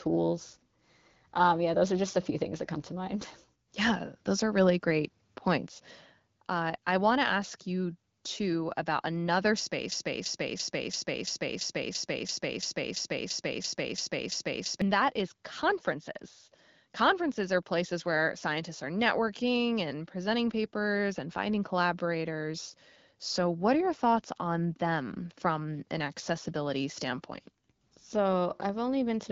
tools. Um, yeah, those are just a few things that come to mind. Yeah, those are really great points. Uh, I want to ask you two about another space and that is conferences. Conferences are places where scientists are networking and presenting papers and finding collaborators. So, what are your thoughts on them from an accessibility standpoint? So, I've only been to